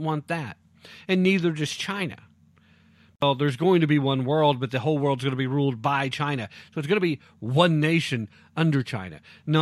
want that. And neither does China. Well, there's going to be one world, but the whole world's going to be ruled by China. So it's going to be one nation under China,